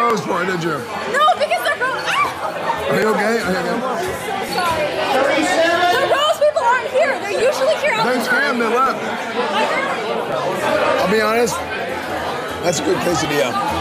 That's a good quesadilla.